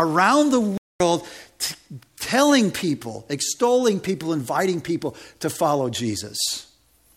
around the world, t- telling people, extolling people, inviting people to follow Jesus.